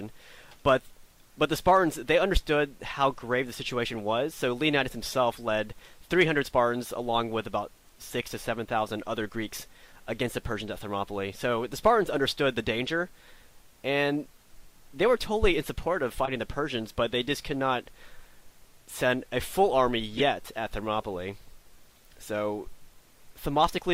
but but the Spartans they understood how grave the situation was. So Leonidas himself led 300 Spartans along with about six to seven thousand other Greeks against the Persians at Thermopylae. So the Spartans understood the danger, and they were totally in support of fighting the Persians, but they just could not send a full army yet at Thermopylae. So Themistocles